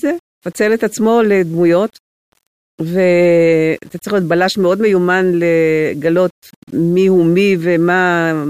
זה? לפצל את עצמו לדמויות, ואתה צריך להיות בלש מאוד מיומן לגלות מי הוא מי ומה